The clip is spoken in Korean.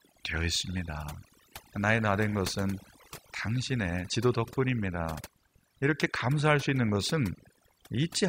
되어 있습니다. 나의 나된 것은 당신의 지도 덕분입니다. 이렇게 감사할 수 있는 것은 잊지